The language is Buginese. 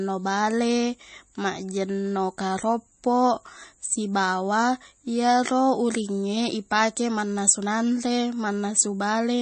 bale maqjenno karoppok sibawa iyaro uringnge ipake mannasu nanre mannasu bale